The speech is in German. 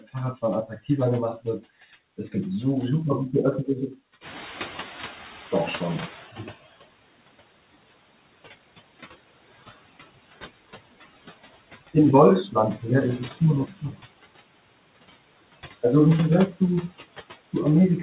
Fahrradfahren attraktiver gemacht wird. Es gibt so super gute öffentliche Doch schon. In Deutschland, ja, das ist immer noch krass. Also im Vergleich zu, zu Amerika,